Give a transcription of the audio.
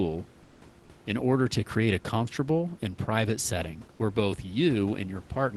tool in order to create a comfortable and private setting where both you and your partner